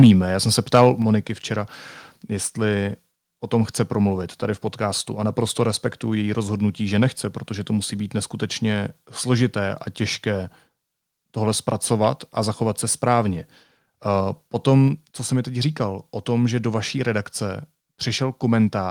neumíme. Já jsem se ptal Moniky včera, jestli o tom chce promluvit tady v podcastu a naprosto respektuji její rozhodnutí, že nechce, protože to musí být neskutečně složité a těžké tohle zpracovat a zachovat se správně. Potom, eh, co jsem mi teď říkal o tom, že do vaší redakce přišel komentář